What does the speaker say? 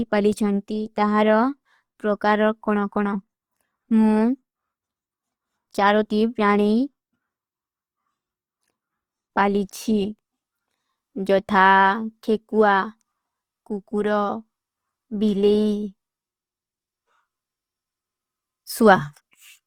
ପଲିଛନତୀ ତହାରୋ ପ୍ରକାରୋ କୌନୋ କୌନୋ। ମୁଂ ଚାରୋତୀ ପ୍ଯାଣୀ ପଲିଛୀ ଜୋଧା, ଖେକୁଆ, କୁକୁରୋ, ବିଲେଈ, ସୁଆଫ।